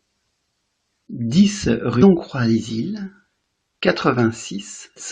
dix rue Bigeon Croisil, quatre-vingt-six,